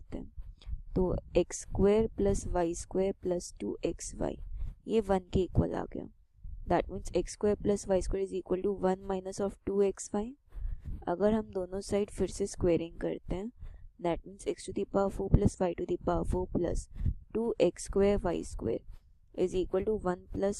करते हैं तो x square plus y square plus two x y ये वन के इक्वल आ गया that means x square plus y square is equal to one minus of two x y अगर हम दोनों साइड फिर से स्क्वेयरिंग करते हैं that means x to the power four plus y to the power four plus two x square y square is equal to one plus